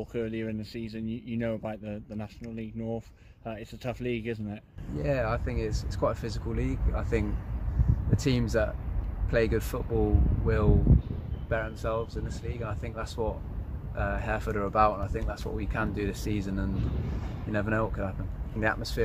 earlier in the season, you, you know about the, the National League North. Uh, it's a tough league, isn't it? Yeah, I think it's it's quite a physical league. I think the teams that play good football will bear themselves in this league. I think that's what uh, Hereford are about, and I think that's what we can do this season. And you never know what could happen. In the atmosphere